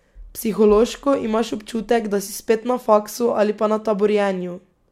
Psihološko imaš občutek, da si spet na faksu ali pa na taborjenju.